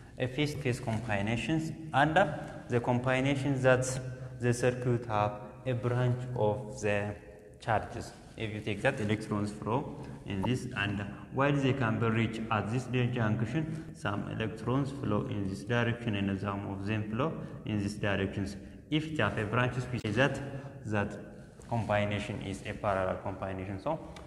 a face -face combinations and the combination that the circuit have a branch of the charges. If you take that electrons flow in this and while they can be reached at this junction, some electrons flow in this direction and some of them flow in this directions. If they have a branches, we that that combination is a parallel combination. So